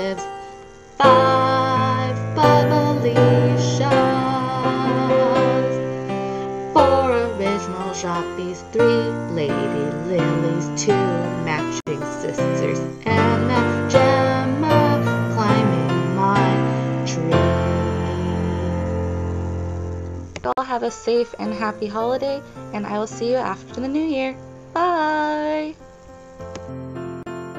five bubbly shots, four original shoppies, three lady lilies, two matching sisters. have a safe and happy holiday, and I will see you after the new year. Bye!